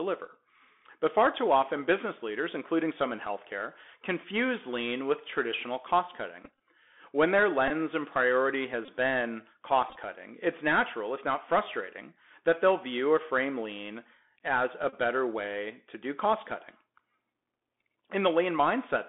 deliver. But far too often, business leaders, including some in healthcare, confuse lean with traditional cost cutting. When their lens and priority has been cost cutting, it's natural, if not frustrating, that they'll view or frame lean as a better way to do cost cutting. In the lean mindset,